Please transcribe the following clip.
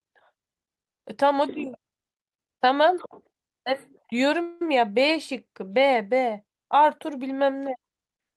E, tam o diyorum. Tamam. E, Diyorum ya B şıkkı. B, B. Arthur bilmem ne.